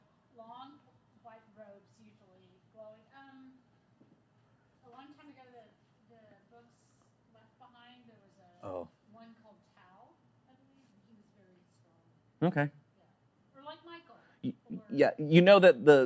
Um, oh. Okay. Yeah. Or like Michael. or... yeah, you know that the